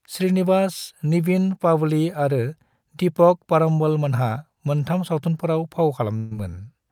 श्रीनिवासन, निविन पावली आरो दीपक परम्बोल मोनहा मोन्थाम सावथुनफोराव फाव खालामदोंमोन।